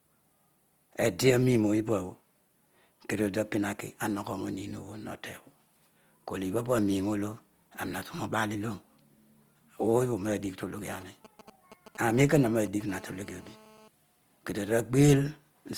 edie ibobho ikdio zdi taki anogi roohiobhe ba e kol ibhaparoina ebho aarol ha turao ba lloro ooy obho hadigh tologh arol, anmi ekoha digh tohog edi kedio odi agbeel